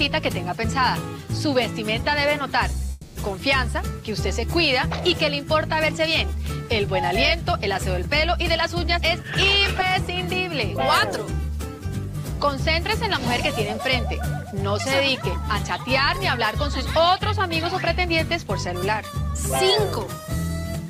cita que tenga pensada. Su vestimenta debe notar confianza, que usted se cuida y que le importa verse bien. El buen aliento, el aseo del pelo y de las uñas es imprescindible. Cuatro. Concéntrese en la mujer que tiene enfrente. No se dedique a chatear ni a hablar con sus otros amigos o pretendientes por celular. 5.